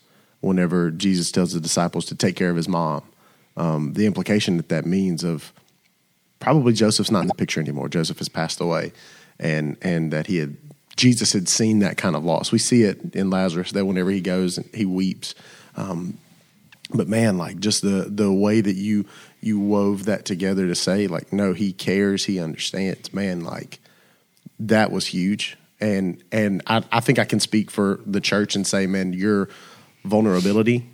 whenever Jesus tells the disciples to take care of his mom, um, the implication that that means of probably Joseph's not in the picture anymore. Joseph has passed away, and and that he had Jesus had seen that kind of loss. We see it in Lazarus that whenever he goes and he weeps, um, but man, like just the the way that you you wove that together to say like, no, he cares, he understands, man, like that was huge. And and I, I think I can speak for the church and say, man, your vulnerability